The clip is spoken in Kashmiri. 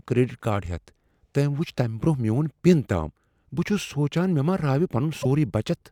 کریڈٹ کارڈ ہیتھ ۔ تٔمۍ وُچھ تمہِ برونہہ میون پِن تام ۔ بہٕ چُھس سونچان مےٚ راوِ پنُن سوروٕے بچت ۔